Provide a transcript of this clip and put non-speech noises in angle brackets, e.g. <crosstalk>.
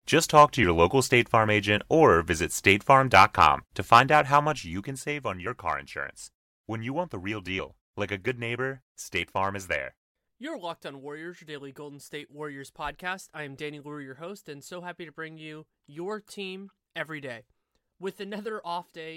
Just talk to your local State Farm agent or visit statefarm.com to find out how much you can save on your car insurance. When you want the real deal, like a good neighbor, State Farm is there. You're Locked on Warriors, your daily Golden State Warriors podcast. I am Danny Leroux, your host, and so happy to bring you your team every day with another <laughs> off day